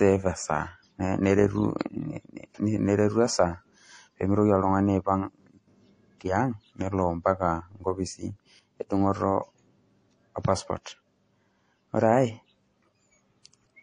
nisave esaa neretu neretu e saa pee mitoki oltung'ani aipang' tiang' nelo mpaka nkopisi endung'oto e passport. Ore ai